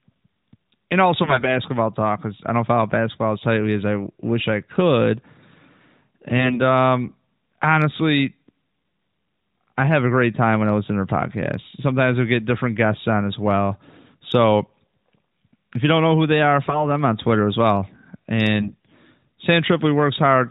And also my basketball talk, because I don't follow basketball as tightly as I wish I could. And um, honestly, I have a great time when I listen to podcasts. Sometimes we get different guests on as well. So if you don't know who they are, follow them on Twitter as well. And Sam Tripoli works hard.